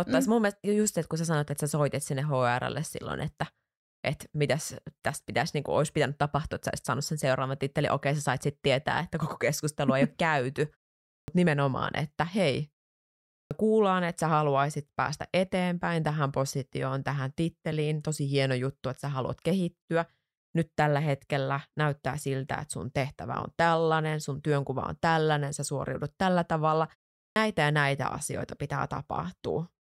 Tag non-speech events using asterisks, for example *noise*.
sanottaisi, mm. mun mielestä just, että kun sä sanoit, että sä soitit sinne HRlle silloin, että että mitäs tästä pitäisi, niin kuin olisi pitänyt tapahtua, että sä olisit saanut sen seuraavan tittelin. Okei, sä sait sitten tietää, että koko keskustelu ei ole *laughs* käyty, mutta nimenomaan, että hei, mä kuulaan, että sä haluaisit päästä eteenpäin tähän positioon, tähän titteliin. Tosi hieno juttu, että sä haluat kehittyä. Nyt tällä hetkellä näyttää siltä, että sun tehtävä on tällainen, sun työnkuva on tällainen, sä suoriudut tällä tavalla – näitä ja näitä asioita pitää tapahtua,